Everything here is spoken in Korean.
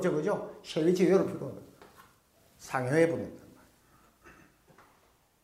없죠. 그죠? 쇠 위치 외울 필요 없는 상여해 부른단